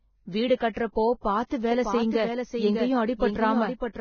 வீடு கட்டறப்போ பாத்து வேல செய்யுங்க, எங்கயும் அடி பட்டுறாம.